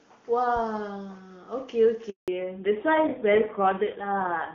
!wah! okay okay the size very crowded lah